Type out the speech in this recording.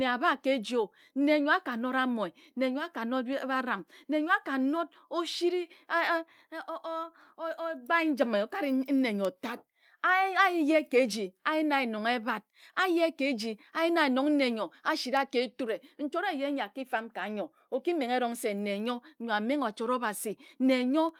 abha ka eji o. Nne nyo a ka not amoe nne nyo aka ot baram. Nne nyo aka not oshiri eoo gbae nji okare nne nyo tat. A ai ye ka eji ane a yena ye mong ebhat. A yena ye nong nne a shira ka eture nchot eye nyi a ki ka nnyo o ki menghe erong se nne nyo nyo a menghe chot obhasi. Nne nyo